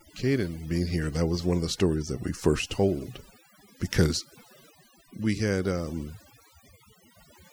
Caeden being here, that was one of the stories that we first told because we had um